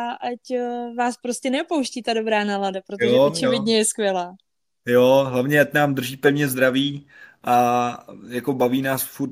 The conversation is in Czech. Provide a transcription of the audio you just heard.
ať eh, vás prostě neopouští ta dobrá nálada, protože jo, očividně jo. je skvělá. Jo, hlavně ať nám drží pevně zdraví a jako baví nás furt